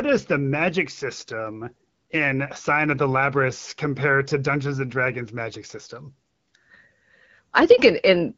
does the magic system in Sign of the Labrys compare to Dungeons and Dragons magic system? I think in, in